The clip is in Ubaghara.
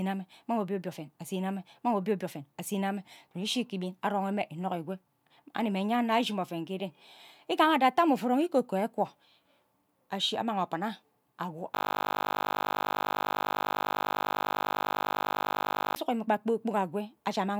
nne mme amang obie obie oven asen nne mme kimi ishi kwe ikpokpono ikpokpono ikwe amang obie obie oven asen nne mme anaang obie obie oven asen nne mme kimi eshi ibin anogor mme inogor ikwo annuk mme eyano ayo ashi oven igaha adorte amme uvu irong ikokoi ekwo ashi amang obune agogor asunk. Mme kpa kpor kpok akwo aje mmang